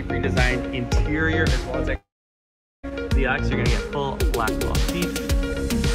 redesigned interior as well as The LX, you're gonna get full black cloth seats.